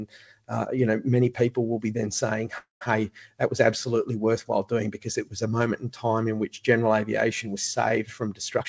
And, uh, you know, many people will be then saying, hey, that was absolutely worthwhile doing because it was a moment in time in which general aviation was saved from destruction.